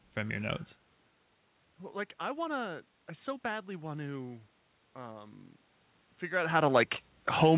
from your notes. Well, like I want to, I so badly want to um, figure out how to like home